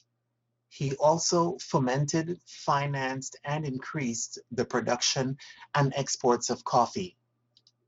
He also fomented, financed and increased the production and exports of coffee.